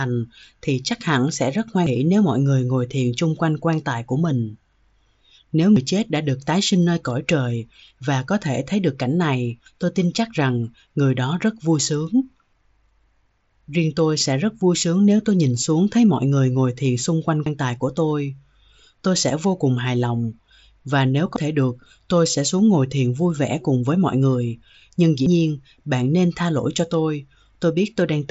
thành thì chắc hẳn sẽ rất hoan hỷ nếu mọi người ngồi thiền chung quanh quan tài của mình nếu người chết đã được tái sinh nơi cõi trời và có thể thấy được cảnh này tôi tin chắc rằng người đó rất vui sướng Riêng tôi sẽ rất vui sướng nếu tôi nhìn xuống thấy mọi người ngồi thiền xung quanh quan tài của tôi. Tôi sẽ vô cùng hài lòng. Và nếu có thể được, tôi sẽ xuống ngồi thiền vui vẻ cùng với mọi người. Nhưng dĩ nhiên, bạn nên tha lỗi cho tôi. Tôi biết tôi đang